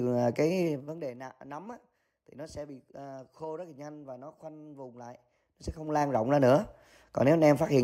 ờ, cái vấn đề nấm á, thì nó sẽ bị à, khô rất là nhanh và nó khoanh vùng lại nó sẽ không lan rộng ra nữa còn nếu anh em phát hiện